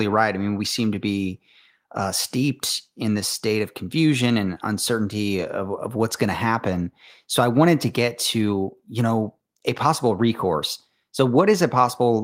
right. I mean, we seem to be uh, steeped in this state of confusion and uncertainty of, of what's going to happen. So I wanted to get to you know a possible recourse. So what is a possible